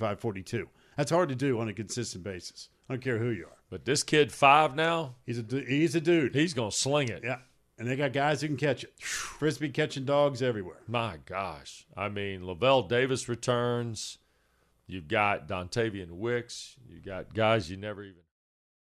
42. That's hard to do on a consistent basis. I don't care who you are. But this kid, five now, he's a, he's a dude. He's going to sling it. Yeah and they got guys who can catch it. Frisbee catching dogs everywhere. My gosh. I mean, Lavel Davis returns. You've got Dontayvion Wicks. You've got guys you never even heard of that'll